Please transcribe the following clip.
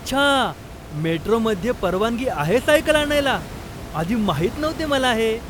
अच्छा! मेट्रोमध्ये परवानगी आहे सायकल आणायला. आधी माहित नव्हते मला हे.